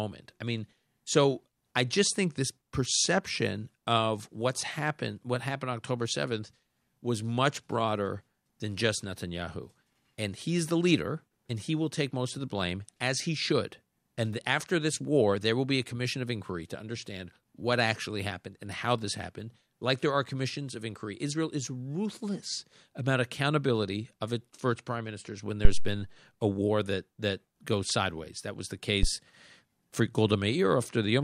moment. I mean, so I just think this perception of what's happened, what happened October 7th, was much broader than just Netanyahu. And he's the leader and he will take most of the blame, as he should. And after this war, there will be a commission of inquiry to understand what actually happened and how this happened. Like there are commissions of inquiry, Israel is ruthless about accountability of it for its prime ministers when there's been a war that that goes sideways. That was the case for Golda Meir after the Yom